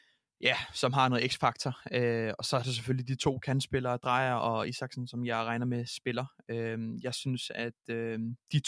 ja, som har noget x-faktor. Øh, og så er der selvfølgelig de to kandspillere, Drejer og Isaksen, som jeg regner med spiller. Øh, jeg synes, at øh, de